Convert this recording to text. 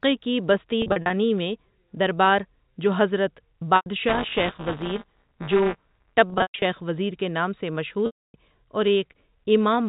کی بستئ بڈانی میں دربارجوحضرت بادشاہ شیخ وزیر جوٹبہ شیخ وزیرکےنام سےمشہورہے اورایک امام